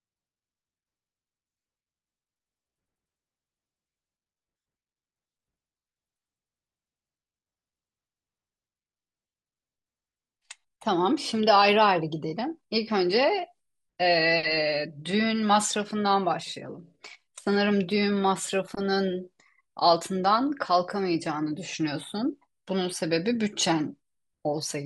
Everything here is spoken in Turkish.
Tamam, şimdi ayrı ayrı gidelim. İlk önce eee, düğün masrafından başlayalım. Sanırım düğün masrafının altından kalkamayacağını düşünüyorsun. Bunun sebebi bütçen olsa